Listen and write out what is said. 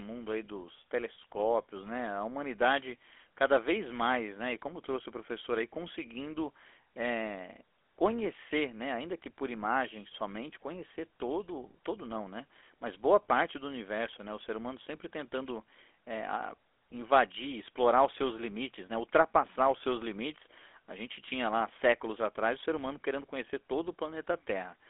mundo aí dos telescópios, né? A humanidade cada vez mais, né? E como trouxe o professor aí, conseguindo é, conhecer, né? Ainda que por imagem somente, conhecer todo, todo não, né? Mas boa parte do universo, né? O ser humano sempre tentando é, a, invadir, explorar os seus limites, né? Ultrapassar os seus limites. A gente tinha lá séculos atrás o ser humano querendo conhecer todo o planeta Terra.